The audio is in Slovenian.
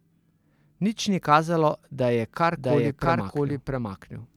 Nič ni kazalo, da je kar koli premaknil.